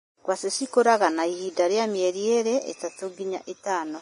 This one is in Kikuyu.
Ngwacĩ cikuraga na ihinda rĩa mĩeri ĩtatũ nginya ĩtano.